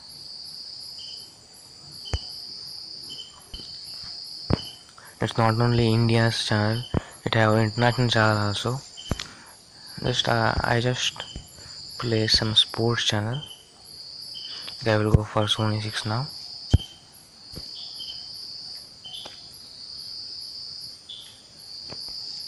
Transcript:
it's not only india's channel it have international channel also just uh, I just play some sports channel I will go for Sony 6 now